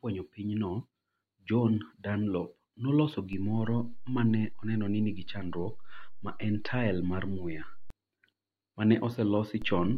ofwenyo pinyno, John Dunlop noloso gimoro mane oneno ni nigi chandruok ma en tael mar muya, mane oselosi chon